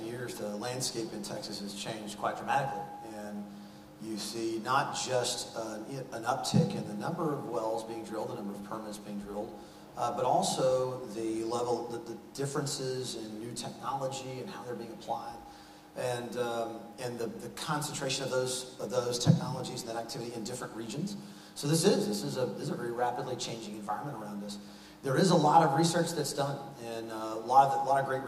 years, the landscape in Texas has changed quite dramatically. And you see not just uh, an uptick in the number of wells being drilled, the number of permits being drilled, uh, but also the level, the, the, differences in new technology and how they're being applied. And, um, and the, the concentration of those, of those technologies and that activity in different regions. So this is, this is a, this is a very rapidly changing environment around us. There is a lot of research that's done and uh, a lot of, a lot of great